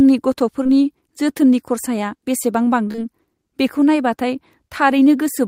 आंनि गथ'फोरनि जोथोननि खर्साया बेसेबां बांदों बेखौ नायबाथाय थारैनो गोसो